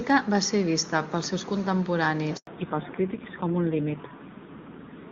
va ser vista pels seus contemporanis i pels crítics com un límit.